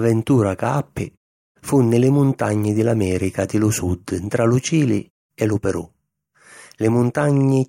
avventura ca appi fu nni li muntagni di l’Amèrica di lu sud ntra lu Cili e lu Perù. Li muntagni